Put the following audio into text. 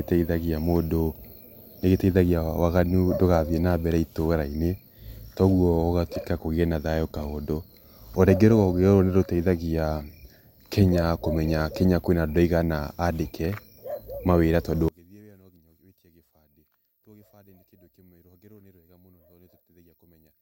gĩteithagia mũndũ, nĩ gĩteithagia waganu ndũgathiĩ na mbere itũra-inĩ. Toguo gũgatuĩka kugĩe na thayũ kaundũ. Orĩngi rũhonge rũrũ ni rũteithagia kinya kũmenya Kenya kwĩna andũ aigana andĩke mawĩra, tondũ ũgĩthiĩ wĩra no nginya wĩtio gibandĩ. Toguo gĩbandĩ nĩ kĩndũ kĩmwe, rũhonge rũrũ nĩ rwega tondũ ni ruteithagia kumenya